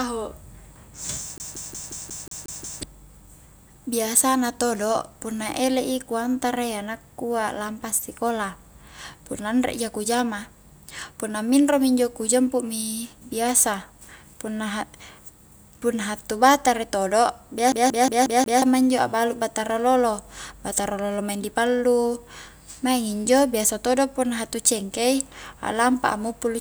saho biasa na todo' punna ele' i ku antara i anakku a'lampa sikola punna anre ja ku jama punna minro mi injo ku jemput mi biasa punna ha-punna hattu batara i todo biasa ma injo a'balu batara lolo, batara lolo maing di pallu, maing injo biasa todo punna hattu cengkei a'lampa a muppulu